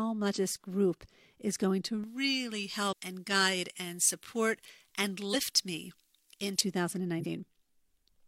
much this group is going to really help and guide and support and lift me in 2019.